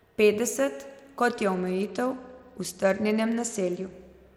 Petdeset, kot je omejitev v strnjenem naselju.